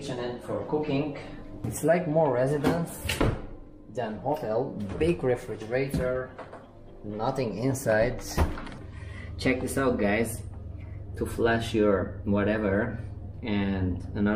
kitchenette for cooking. It's like more residence than hotel. Big refrigerator, nothing inside. Check this out guys, to flush your whatever and another